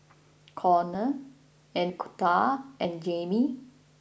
Conner Enriqueta and Jaimee